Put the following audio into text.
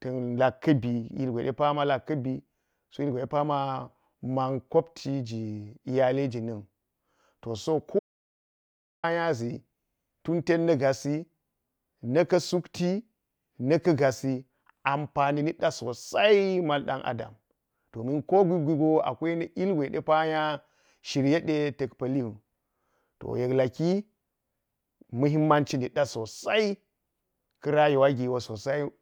ta̱n lak ka̱ nbi ilgwe de ma̱ lak ka̱ bi – ilgwe de pa̱ ma man kopti ji iyalai jina̱n to so kowanni pa nya ʒi tut ten na̱ gasi, na̱ ka sukti, na̱ ka̱ gasi amfani – nidɗa so sai mal dan adam, domin gukojwgo akwa ni ilgwe de pa nya shirye de ta̱k pa̱li wui, yo yek laki muhimmanci nidda sosai. Ka rayuwa gi go